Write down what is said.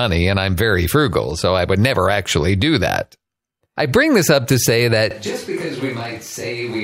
money and I'm very frugal, so I would never actually do that. I bring this up to say that just because we might say we